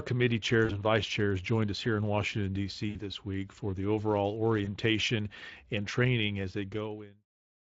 committee chairs vice chairs joined us here in Washington, D.C. this week for the overall orientation and training as they go into